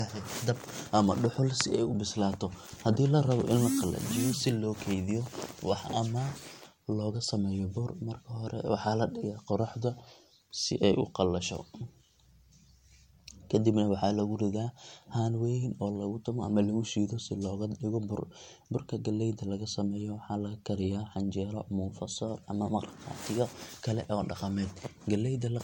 ridayaa dab ama dhuxul si ay u bislaato. Haddii la rabo in la qalajiyo si loo kaydiyo ama looga sameeyo bur, marka hore waxaa la dhigaa qoraxda si ay u qalasho kadibna waxaa lagu riddaa haan weyn oo lagu tumo ama lagu shiido si looga dhigo bur. Burka galleyda laga sameeyo waxaa laga kariyaa canjeero, muufo, soor ama markhaatiyo kale oo dhaqameed. Galleyda la